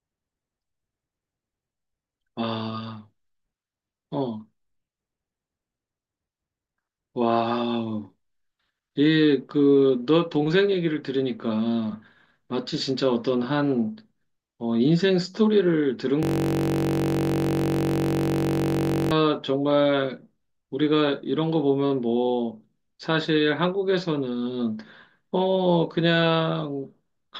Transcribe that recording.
아, 어, 와우. 이, 그, 너 동생 얘기를 들으니까 마치 진짜 어떤 한, 어, 인생 스토리를 들은 그러니까 정말 우리가 이런 거 보면 뭐 사실 한국에서는 어 그냥